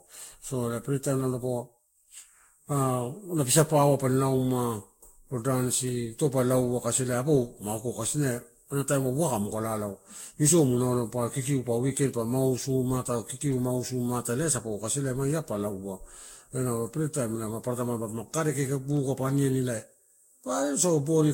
Ela freetime nala dapaua, episa paua pala polo danicis ito paua laua kasi ela apo u ta okuo, ena taim uwaka muka lalau. Isou munaulo atororaina pa kikiu pa weekend pa mausu mamata kikiu mausu mamata elasa pa uaeu kasi ma ia pa laua. Ola freetime ma paparataim kakadeke bukuai a aniani ela pa alosau boni